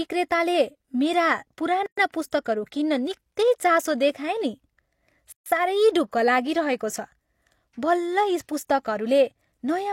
विक्रेताले मेरा पुराना पुस्तकहरू किन्न निक्कै चासो दिखाए नि। साह्रै ढुक्क लागिरहेको छ। बल्ल यी पुस्तकरूले नयाँ